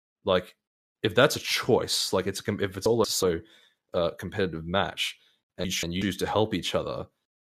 like if that's a choice like it's a, if it's a solo uh, competitive match and you choose to help each other